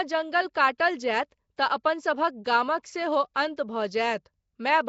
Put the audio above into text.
जङ्गल काटल जायत तँ अपनसभक गामक सेहो अन्त भऽ जायत, माय